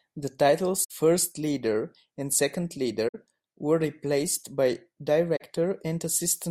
The titles First Leader and Second Leader were replaced by Director and Assistant